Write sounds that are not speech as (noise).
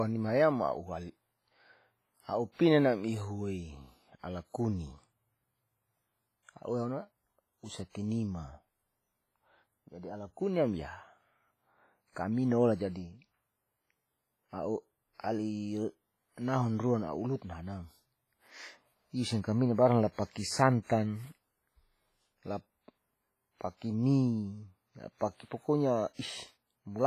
nimayama ahuwli a'u pinan nauhuwei ala kuni (unintelligible) usa tima jadi ala kuniam ya kamina ola jadi nahun ruan a'u loti nahamam isin kamina barang lapaki santan la paki mi a paki pokonya is